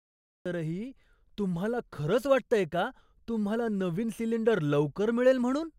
सांगितल्यानंतरही तुम्हाला खरंच वाटतंय का तुम्हाला नवीन सिलिंडर लवकर मिळेल म्हणून?